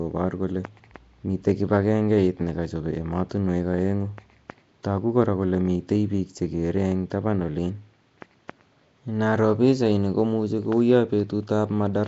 kobor kole mite kibakengeit nekochobe ematinuek aengu. Tagu kora kole mitei biik chegere eng taban olin. Naroo pichaini ko tagu kou yo betutab Madaraka